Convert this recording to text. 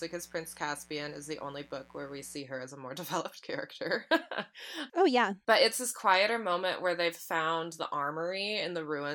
because Prince Caspian is the only book where we see her as a more developed character. oh, yeah. But it's this quieter moment where they've found the armory in the ruins